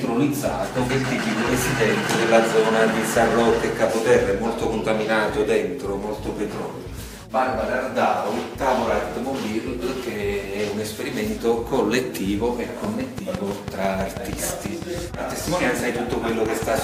petrolizzato che è il tipico residente della zona di Sarrotte e Capoterra, molto contaminato dentro, molto petrolio. Barbara Ardao, Tavor Art Mobile, che è un esperimento collettivo e connettivo tra artisti, a testimonianza di tutto quello che sta